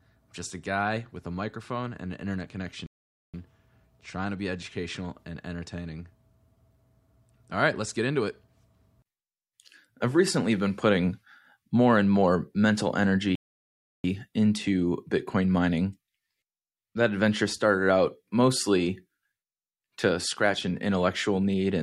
I'm just a guy with a microphone and an internet connection trying to be educational and entertaining. All right, let's get into it. I've recently been putting more and more mental energy into Bitcoin mining. That adventure started out mostly to scratch an intellectual need and